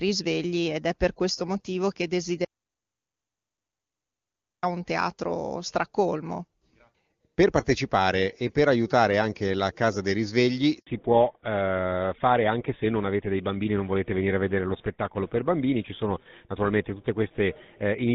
Risvegli ed è per questo motivo che un teatro stracolmo. Per partecipare e per aiutare anche la Casa dei Risvegli si può eh, fare anche se non avete dei bambini e non volete venire a vedere lo spettacolo per bambini, ci sono naturalmente tutte queste eh,